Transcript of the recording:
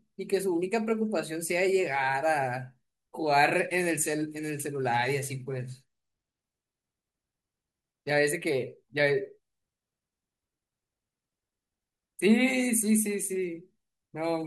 y que su única preocupación sea llegar a jugar en el cel, en el celular y así pues. Ya ves de que, ya ve- Sí, sí, sí, sí. No, hombre,